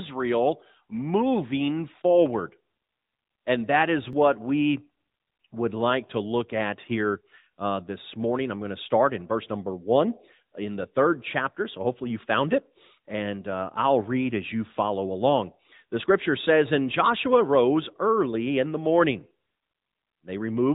Israel moving forward. And that is what we would like to look at here uh, this morning. I'm going to start in verse number one in the third chapter, so hopefully you found it, and uh, I'll read as you follow along. The scripture says, And Joshua rose early in the morning. They removed